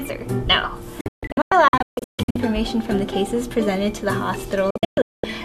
cancer. No. In my lab, we take information from the cases presented to the hospital daily